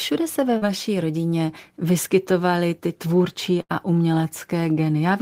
všude se ve vaší rodině vyskytovaly ty tvůrčí a umělecké geny? Já